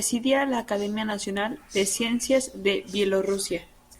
presidía la Academia Nacional de Ciencia de Bielorrusia.